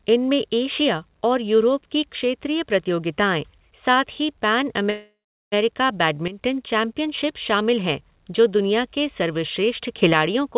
इनमें एशिया और यूरोप की क्षेत्रीय प्रतियोगिताएँ, साथ ही पैन अमेरिका बैडमिंटन चैंपियनशिप शामिल हैं, जो दुनिया के सर्वश्रेष्ठ खिलाड़ियों